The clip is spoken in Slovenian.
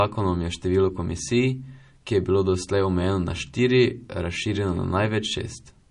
zakonom je število komisij, ki je bilo doslej omejeno na štiri, razširjeno na največ šest.